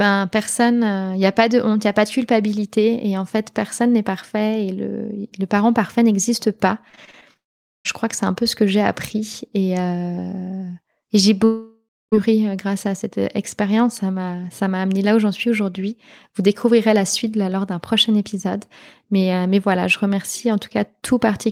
ben personne, euh, il n'y a pas de honte, il n'y a pas de culpabilité et en fait personne n'est parfait et le, le parent parfait n'existe pas. je crois que c'est un peu ce que j'ai appris et et j'ai beaucoup, mûri euh, grâce à cette euh, expérience. Ça m'a, ça m'a amené là où j'en suis aujourd'hui. Vous découvrirez la suite lors d'un prochain épisode. Mais, euh, mais voilà, je remercie en tout cas tout